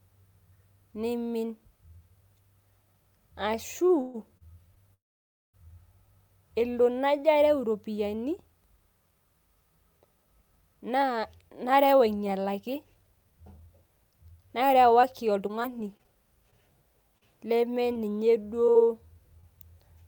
nimin ashu elo najo areu iropiyiani, naa nareu ainyalaki. Narewaki oltung'ani lemeninye duo